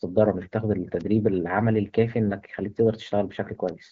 بتتدرب مش بتاخد التدريب العملي الكافي إنك يخليك تقدر تشتغل بشكل كويس